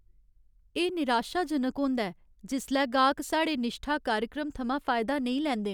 एह् निराशाजनक होंदा ऐ जिसलै गाह्क साढ़े निश्ठा कार्यक्रम थमां फायदा नेईं लैंदे